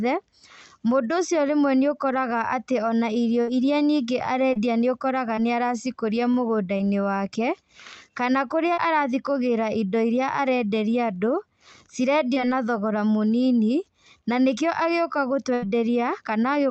mũndũ ũcio rĩmwe nĩũkoraga ona irio iria nyingĩ arendia nĩokoraga nĩaracikũria mũgũndainĩ wake, kana kũrĩa arathiĩ kũgĩra indo iria arenderia andũ, cirendio na thogora mũnini, na nĩkĩo agĩũka gũtwenderia, kana